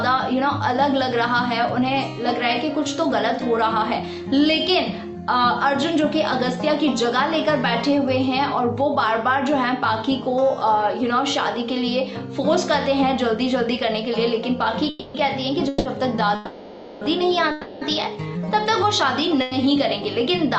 you know अलग लग रहा है उन्हें लग रहा है कि कुछ तो गलत हो रहा है लेकिन अर्जुन जो कि अगस्त्या की जगह लेकर बैठे हुए हैं और वो बार बार जो है पाखी को यू नो शादी के लिए फोर्स करते हैं जल्दी जल्दी करने के लिए लेकिन पाखी कहती है कि जब तक दादी नहीं आती है तब तक वो शादी नहीं करेंगे लेकिन